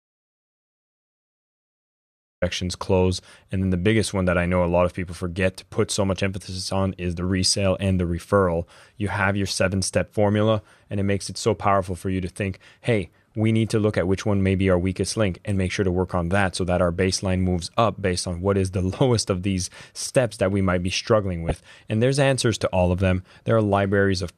rapport, objections, close. And then the biggest one that I know a lot of people forget to put so much emphasis on is the resale and the referral. You have your seven step formula, and it makes it so powerful for you to think, hey, we need to look at which one may be our weakest link and make sure to work on that so that our baseline moves up based on what is the lowest of these steps that we might be struggling with. And there's answers to all of them. There are libraries of